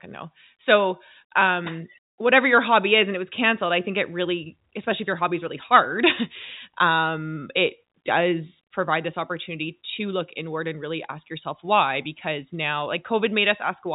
know. So, um, whatever your hobby is, and it was canceled. I think it really, especially if your hobby is really hard, um, it does provide this opportunity to look inward and really ask yourself why. Because now, like COVID made us ask why